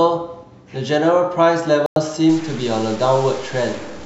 example the general price level seem to be on a downward trend